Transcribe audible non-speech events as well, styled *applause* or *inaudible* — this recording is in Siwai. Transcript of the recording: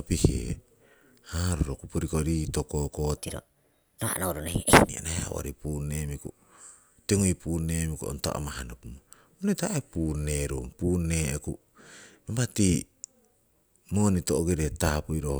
nopihe haruru kupurikori yii toku kokotiru nawa' nouru nohihetong heii *noise* ana hiya owori puunnemki tingui puunnemiku ongkoto amah nopumo. *unintelligible* aii puunnerung punneku, impah tii moni to'kire tapuiro